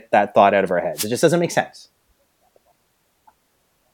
that thought out of our heads. It just doesn't make sense.